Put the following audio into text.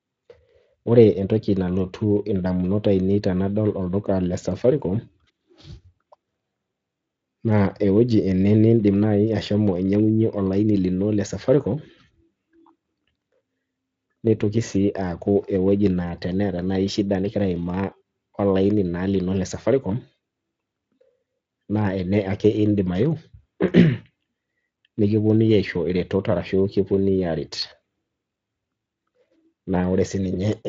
Ore entoki nalotu ndamunot ainei tenadol olduka le safaricom, naa eweji ene nindim naaji ashomo ainyang'unyie olaini lino le safaricom, nitoki sii aku teneeta shida naaji ning'ira aimaa olaini lino le safaricom naa ene ake indim ayieu nikiponunui aisho iretot ashu kiponunui aret, naa ore sii ninye